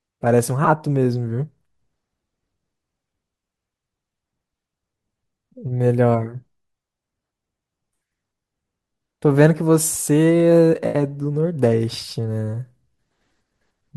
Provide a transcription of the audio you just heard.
parece um rato mesmo, viu? Melhor. Tô vendo que você é é do Nordeste, né?